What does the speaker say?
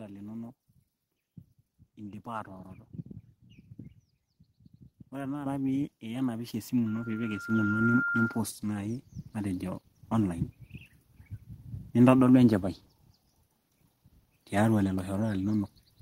linonok indipaa atooroto ore tenakata pee iya enapisha esimu ino pee ipik esimu ino ni post naaji matejo online nintodolu enchipai tialo lelo shoreta linonok .